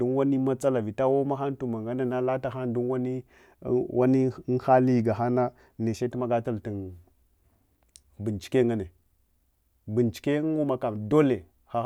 dunwani matsala vitawawumahan ummu ngannena natahan dun wani hali gahan nah niche tumagatal benchike nganne benchike un-un makam dole hahad